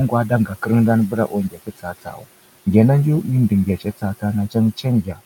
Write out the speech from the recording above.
əngwa da nga kərnghə ndani bəra u ngya kə tsa atsa a wa. Ngya nda njo i ndə ngya cha tsa atsa a, nacha ngə cha ngya,